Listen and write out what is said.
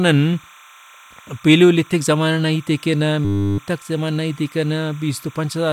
نن پیلولتک زمانہ نا ہیتے کینہ لیتک زمانہ نا ہیتے کینہ بیستُ پنچ ہزار